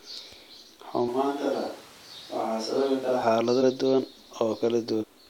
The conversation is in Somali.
Xumanaanta waxaa sababi kara xaalado kala duwan oo kala duwan.